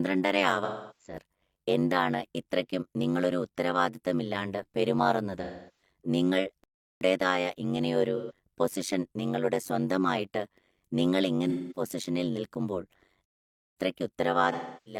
പന്ത്രണ്ടരയാവാറായി sir. എന്താണ് ഇത്രക്കും നിങ്ങളൊരു ഉത്തരവാദിത്തം ഇല്ലാണ്ട് പെരുമാറുന്നത്? നിങ്ങള് നിങ്ങളുടേതായ ഇങ്ങനെയൊരു പൊസിഷൻ നിങ്ങളുടെ സ്വന്തമായിട്ട്, നിങ്ങളിങ്ങനൊരു പൊസിഷനിൽ നിൽക്കുമ്പോൾ ഇത്രക്ക് ഉത്തരവാദിത്തം